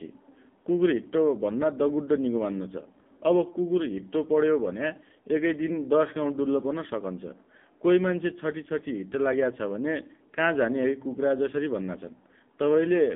। कुकुर हिट्ट भन्ना दगुड्ड निको मान्नो छ । अब कुकुर हिट्टो पण्यो भन्या एकै दिन दश गाउँ डुल्ल पन सकन्छ । कोही मान्छे छटिछटि हिट्ट लाग्या छ भने का झाने होइ कुकुरा जसरी भन्ना छन् । तबैले